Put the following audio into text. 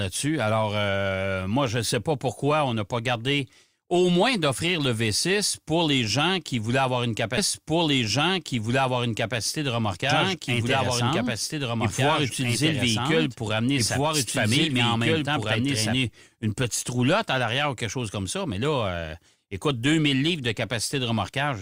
là-dessus. Alors, euh, moi, je ne sais pas pourquoi on n'a pas gardé au moins d'offrir le V6 pour les gens qui voulaient avoir une capacité de remorquage intéressante et pouvoir utiliser le véhicule pour amener sa petite famille, mais en même temps peut-être traîner une petite roulotte à l'arrière ou quelque chose comme ça. Mais là, euh, écoute, 2000 livres de capacité de remorquage,